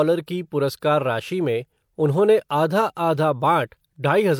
dollar की पुरस्कार राशि में उन्होंने आधा आधा बाँट ढाई हजार